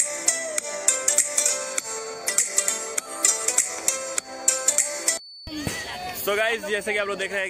सो so guys जैसे कि आप लोग देख रहे हैं